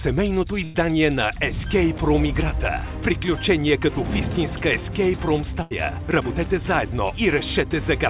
семейното издание на Escape Room играта? Приключения като в истинска Escape Room стая. Работете заедно и решете